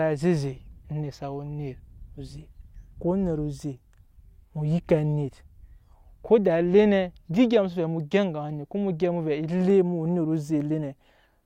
e ze-eze onet sa we onyi zɛ emu ko onet oze o yike anet ko daa ele nɛ duk igya emuso vɛɛ emu gyep enge anet ko emu gyep emuvɛɛ ele emu we onet ozɛ ele nɛ